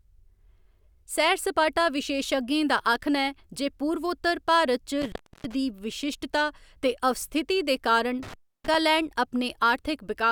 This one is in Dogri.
सैर सपाटा विशेशज्ञें दा आखना ऐ जे पूर्वोत्तर भारत च दी विशिश्टता ते अवस्थिति दे कारण नगालैंड अपने आर्थिक बिकास